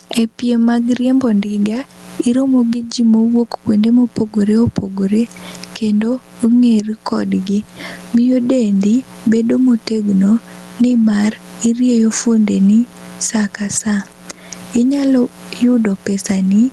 E piem mag riembo ndiga, iromo gi ji mowuok kuonde mopogore opogore. Kendo ung'eru kodgi. Miyo dendi bedo motegno nimar irieyo fuondeni saa ka saa. Inyalo yudo pesani